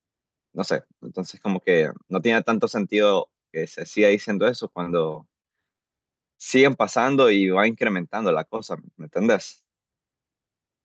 no sé. Entonces, como que no tiene tanto sentido que se siga diciendo eso cuando siguen pasando y va incrementando la cosa, ¿me entendés?